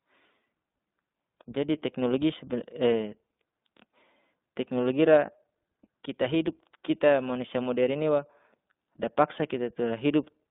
jadi teknologi teknologi ira kita hidup kita manusia moderen iwa dapaksa kita tura hidup,